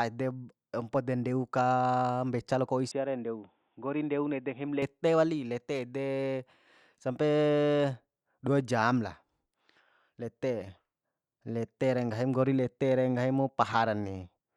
wade ompo de ndeu ka mbeca lo koi sia re ndeu nggori ndeun ede nggahim lete wali lete de sampe dua jam lah lete lete re nggahim nggori lete re nggahimu paha ra ni